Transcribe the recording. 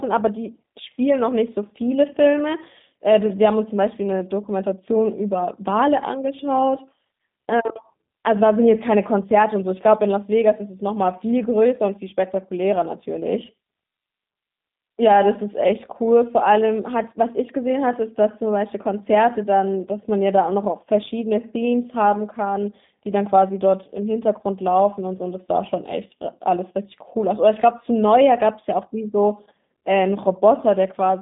sind, aber die spielen noch nicht so viele Filme. Äh, das, wir haben uns zum Beispiel eine Dokumentation über Wale angeschaut. Ähm, also da sind jetzt keine Konzerte und so. Ich glaube, in Las Vegas ist es nochmal viel größer und viel spektakulärer natürlich. Ja, das ist echt cool. Vor allem hat, was ich gesehen hatte, ist, dass zum Beispiel Konzerte dann, dass man ja da auch noch auch verschiedene Themes haben kann, die dann quasi dort im Hintergrund laufen und so. Und das sah schon echt ri- alles richtig cool aus. Oder ich glaube, zum Neujahr gab es ja auch wie so äh, einen Roboter, der quasi